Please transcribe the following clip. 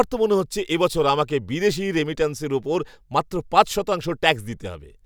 তো মনে হচ্ছে এ বছর আমাকে বিদেশী রেমিটান্সের উপর মাত্র পাঁচ শতাংশ ট্যাক্স দিতে হবে!